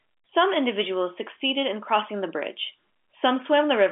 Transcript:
Some individuals succeeded in crossing the bridge; some swam the river